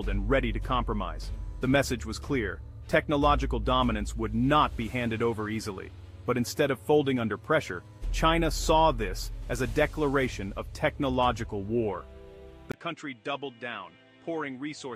and ready to compromise. The message was clear. Technological dominance would not be handed over easily. But instead of folding under pressure, China saw this as a declaration of technological war. The country doubled down, pouring resources